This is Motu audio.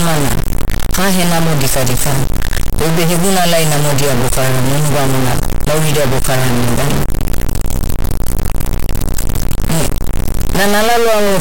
na, hahenamo dikadika. Eibe hegunalai namodia bokaram unubamona, mauridia bokaram neganai. Ne- na nalaloamu